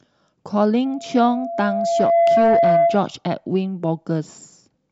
Colin Cheong Tan Siak Kew and George Edwin Bogaars